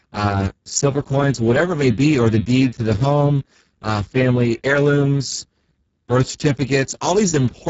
uh, silver coins, whatever it may be, or the deed to the home, uh, family heirlooms, birth certificates, all these important